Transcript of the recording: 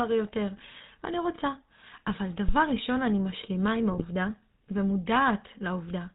בריא יותר, ואני רוצה. אבל דבר ראשון אני משלימה עם העובדה, ומודעת לעובדה,